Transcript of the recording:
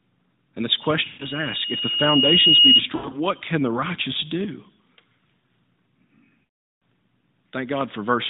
And this question is asked if the foundations be destroyed, what can the righteous do? Thank God for verse